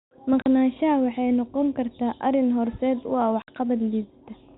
Maqnaanshaha waxay noqon kartaa arrin horseed u ah waxqabad liidata.